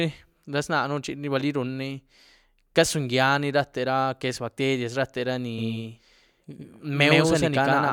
laznáahën chini runni cazungyíani rate ra lo que es bacteria, rate ra ni meuú za ni cá naàën